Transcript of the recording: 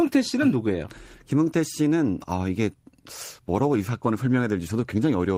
김흥태 씨는 누구예요? 김흥태 씨는, 아, 이게 뭐라고 이 사건을 설명해야 될지 저도 굉장히